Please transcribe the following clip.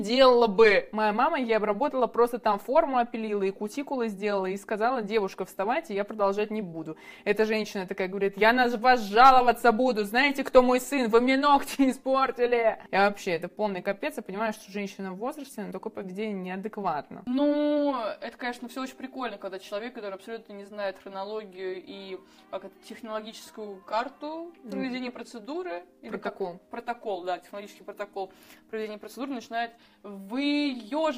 делала бы. Моя мама ей обработала просто там форму опилила, и кутикулы сделала, и сказала, девушка, вставайте, я продолжать не буду. Эта женщина такая говорит, я на вас жаловаться буду, знаете, кто мой сын, вы мне ногти испортили. Я вообще, это полный капец, я понимаю, что женщина в возрасте, на такое поведение неадекватно. Ну, это, конечно, все очень прикольно, когда человек, который абсолютно не знает хрена технологию и как это, технологическую карту проведения процедуры. протокол. Как, протокол, да, технологический протокол проведения процедуры начинает выеживаться